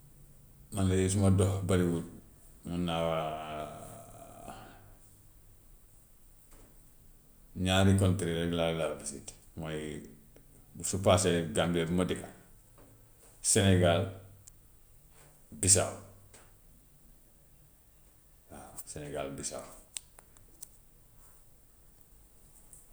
Man de suma dox bariwut, mun naa ñaari country rek laa laa visit mooy su paasee gambia bi ma dëkka sénégal, bissau, waaw sénégal, bissau.